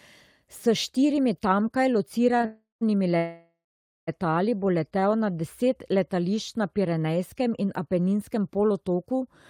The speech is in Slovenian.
S štirimi tamkaj lociranimi letali bo letel na deset letališč na Pirenejskem in Apeninskem polotoku,